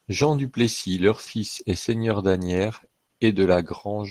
Jean du Plessis, leur fils, est seigneur d'Asnières et de La Grange